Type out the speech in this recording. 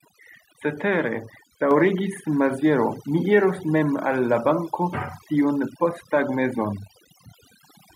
Cetere, daŭrigis Maziero, mi iros mem al la banko tiun posttagmezon.